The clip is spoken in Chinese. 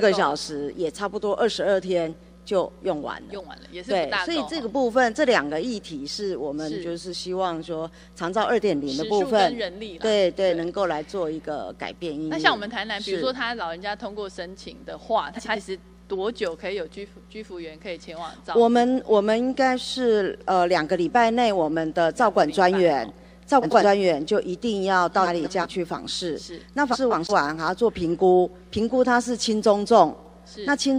个小时，也差不多二十二天就用完了。用完了也是很大。对，所以这个部分，这两个议题是我们就是希望说，长照二点零的部分，对对，能够来做一个改变。那像我们台南，比如说他老人家通过申请的话，他其实多久可以有居服居服员可以前往照？我们我们应该是呃两个礼拜内，我们的照管专员。照管专员就一定要到家里去访视，那访视完还要做评估，评估他是轻中重，那轻